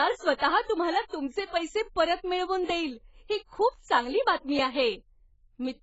स्वतहा तुम्हाला तुमचे पैसे परत मिळवून देईल. ही खूप चांगली बातमी आहे. मित्र